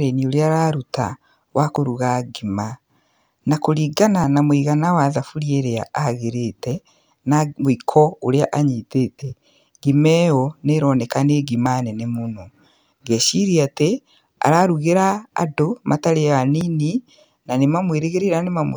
wĩra-inĩ ũrĩa araruta wa kũruga ngima. Na kũringana na mũigana wa thaburia ĩrĩa ahagĩrĩte, na mũiko ũrĩa anyitĩte, ngima ĩyo nĩ ĩroneka nĩ ngima nene mũno. Ngeciria atĩ ararugĩra andũ matarĩ anini, na nĩ mamwĩrĩgĩrĩire na nĩ